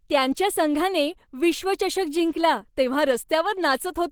त्यांच्या संघाने विश्वचषक जिंकला तेव्हा रस्त्यावर नाचत